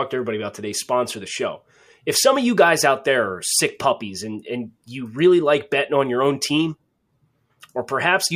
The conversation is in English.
talk to everybody about today's sponsor the show. If some of you guys out there are sick puppies and, and you really like betting on your own team, or perhaps you